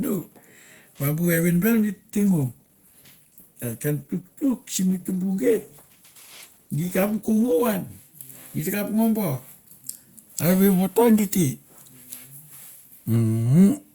nginou va bu vevin buer gi te ngou, a ken tuk tuk simi tumbu gei, gi kap ko ngou an, geit ta kap ngo bor, ta veu voto a di te,